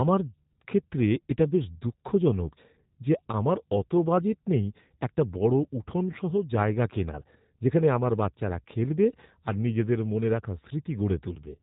আমার ক্ষেত্রে এটা বেশ দুঃখজনক যে আমার অত বাজেট নেই একটা বড় উঠোন সহ জায়গা কেনার যেখানে আমার বাচ্চারা খেলবে আর নিজেদের মনে রাখার স্মৃতি গড়ে তুলবে।